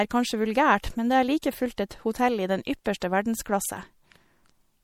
er kanskje vulgært, men det er like fullt et hotell i den ypperste verdensklasse.